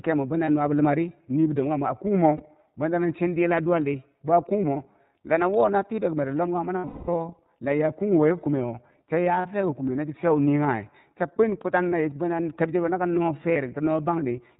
kemwe bwenta no nuwa bo luma ri niwo bidom kanghe mweu a kung mo, bwen tano chiin dila duwal di, bo a kung mo la na wo cha ya fe ki kumewo na chi fiyau nii kanghe cha kwen kutan naye bwenno teb chebo na ki no feri kino bangdi